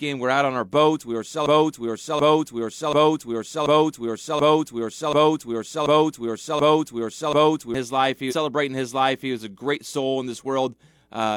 weekend, we are out on our boats. We were celebrating his life. He was a great soul in this world. Uh,